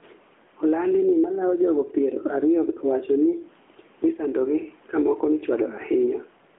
Olandi ni malao jogo piero ariyo owacho ni nisandogi ka moko nichwado ahinya